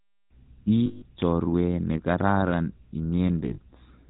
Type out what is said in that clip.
Ii chorwet ne kararan inyendet.